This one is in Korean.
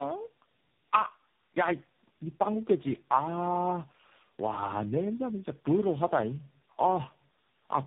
야, 니 빵구 꼈지? 아, 와, 냄새 하면 진짜 브루럴하다잉. 아, 아,